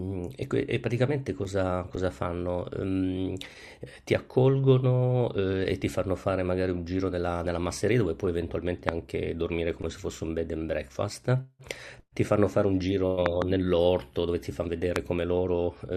e, que- e praticamente cosa, cosa fanno? Ehm, ti accolgono, eh, e ti fanno fare magari un giro nella, nella masseria dove puoi eventualmente anche dormire come se fosse un bed and breakfast. Ti fanno fare un giro nell'orto dove ti fanno vedere come loro,